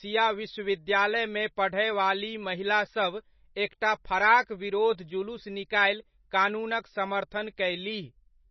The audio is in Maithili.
शिया विश्वविद्यालयमे पढ़यवाली महिलासभ एकटा फराक विरोध जुलुस निकालि कानूनक समर्थन कयलीह।